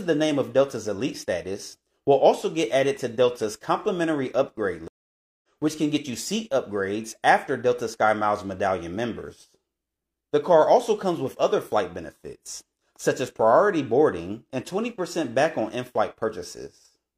the name of Delta's elite status, will also get added to Delta's complimentary upgrade which can get you seat upgrades after Delta SkyMiles medallion members. The car also comes with other flight benefits, such as priority boarding and 20% back on in flight purchases.